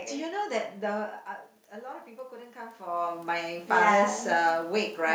do you know that the uh a lot of people couldn't come for my father's uh wake right